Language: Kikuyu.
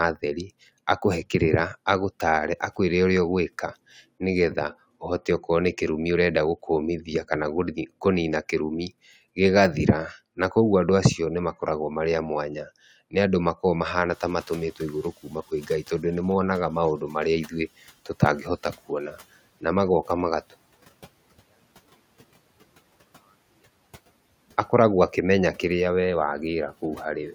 theri, akũhe kĩrĩra, agũtare akũĩre ũrĩa ũgwĩka, nĩ getha ũhote akorwo nĩ kĩrumi ũrenda gũkũmithia kana kũnina kĩrumi gĩgathira. Na koguo andũ acio nĩ makoragwo marĩ a mwanya nĩ andũ makoragwo maha ta matũmĩtwo igũrũ kuma kwĩ Ngai tondũ nĩ monaga maũndũ marĩa ithui tũtangĩhota kuona. Na magoka magatũhe meta kĩrĩra yani ũgĩthiĩ kũmuona ona wakinya hau akoragwo akĩmenya kĩrĩa wee wagĩra kũu harĩ